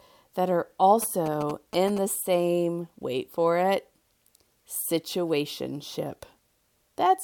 that are also in the same, wait for it, situationship. That's